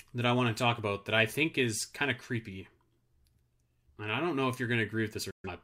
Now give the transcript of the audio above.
that I want to talk about that I think is kind of creepy. And I don't know if you're going to agree with this or not,